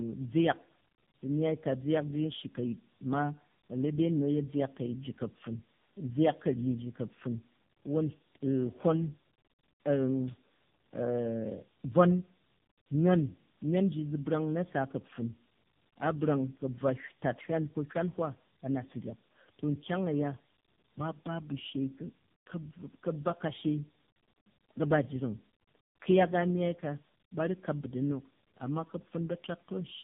zaak, nnaai ka zaalji yin shyi ka̱yi amma alade nu, nu a̱yet zaak ji ka̱ pfun nu ayet zaak ka̱ryyi ji ka̱ pfon, wwon hwon, ava bvon nywi ji zu̱ brang u na̱sa ka̱pfun, a brang ka bvwan nhyan hwa, hywa, ntat a̱ nat su rap. To nkyang a, ba ba a ba she, ba ba a̱ bu shei ka bvwa ka gabajiring, ku̱yak a n naai ka, ba ru̱ kap bn da nok, amma ka̱pfun batra aton an shyi